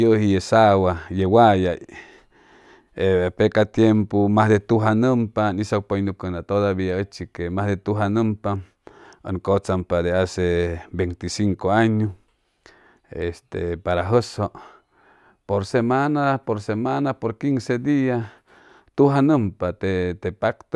yʉji ye sawa ye wayay e peca tiempu majde tujanʉmpa ʉn hizʉp+ynucʉ todavia ʉchi que majde tujanʉmpa ʉn cʉtzampa de hace veinti cinco añu este para jʉsjʉ por semana por semana por quince dia tujanʉmpa te te pak